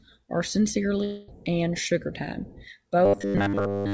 are "Sincerely" and "Sugartime", both number one